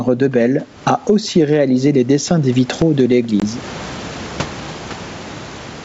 Debelle a aussi réalisé les dessins des vitraux de l'église.